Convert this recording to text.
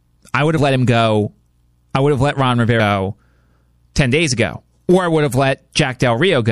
I would have let him go. I would have let Ron Rivera go 10 days ago, or I would have let Jack Del Rio